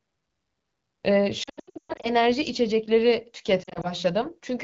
Ee, şöyle ki ben enerji içecekleri tüketmeye başladım.